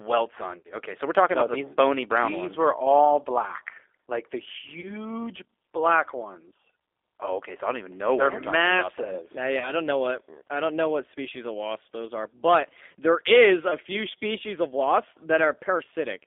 swelts on Okay, so we're talking no, about these, the bony brown these ones. These were all black. Like the huge black ones. Oh, okay. So I don't even know They're what They're massive. about. yeah, don't know what I don't know what species of wasp those are, but there is a few species of wasps that are parasitic.